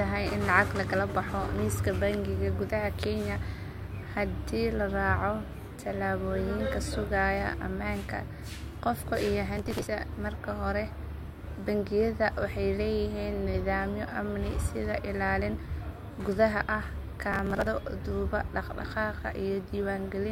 tahay in lacag lagala baxo miiska bangiga gudaha kenya haddii la raaco tallaabooyin sugaya ammaanka qofka iyo hantidiisa. Marka hore bangiyada waxay leeyihiin nidaamyo amni sida ilaalin gudaha ah, kamarado duuba dhaqdhaqaaqa iyo diiwaan gelin